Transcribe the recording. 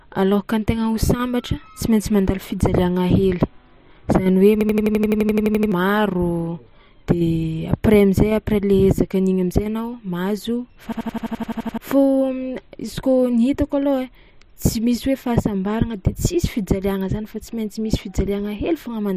alôhaka an-tegna ho sambatra tsy maintsy mandalo fijaliagna hely zany hoe maromaro de après am'zay après an'le zakaigna igny am'zay anao mahazo fô m- izy kôa ny hitako alôha ai tsy misy hoe fahasambaragna de tsisy fijaliagna zany fa tsy maintsy misy fijaliagna hely foagna